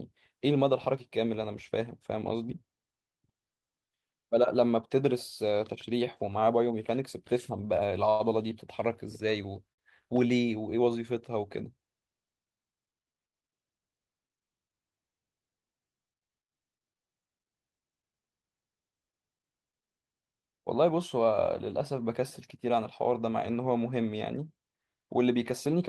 ايه المدى الحركي الكامل أنا مش فاهم فاهم قصدي فلا لما بتدرس آه، تشريح ومعاه بايوميكانكس بتفهم بقى العضلة دي بتتحرك ازاي و... وليه وايه وظيفتها وكده والله بص هو للأسف بكسل كتير عن الحوار ده مع إن هو مهم يعني واللي بيكسلني